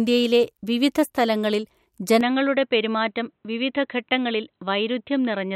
ഇന്ത്യയിലെ, വിവിധ സ്ഥലങ്ങളില് ജനങ്ങളുടെ പെരുമാറ്റം വിവിധഘട്ടങ്ങളില് വൈരുദ്ധ്യം